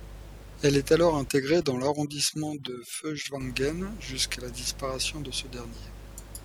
Elle est alors intégrée dans l'arrondissement de Feuchtwangen jusqu'à la disparition de ce dernier.